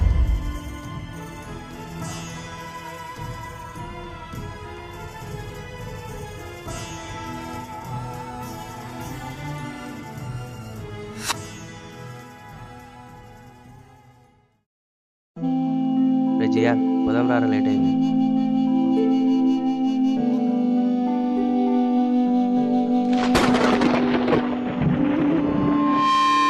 జయ పొదం రారా లేట్ అయింది